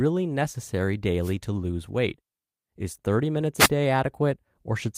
really necessary daily to lose weight? Is 30 minutes a day adequate, or should